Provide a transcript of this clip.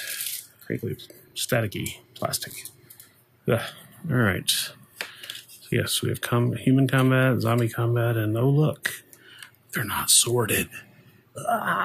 Crinkly, staticky plastic. Ugh. All right. So yes, we have com- human combat, zombie combat, and oh look, they're not sorted. Ah.